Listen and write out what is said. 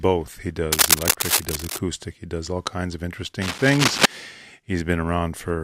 both. He does electric, he does acoustic, he does all kinds of interesting things. He's been around for